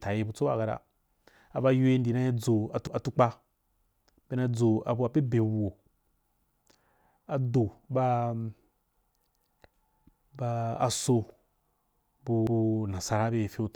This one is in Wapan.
tayi butso a gara kata aba yoi ndi na dʒou tukpa bena dʒo abu wa bebe bu wo, ado ba a aso bu nasaraa be feu